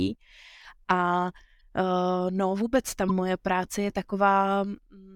A uh, no vůbec ta moje práce je taková, mm,